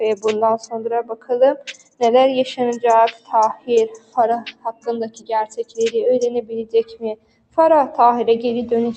Ve bundan sonra bakalım neler yaşanacak Tahir, Farah hakkındaki gerçekleri öğrenebilecek mi? Farah Tahir'e geri dönecek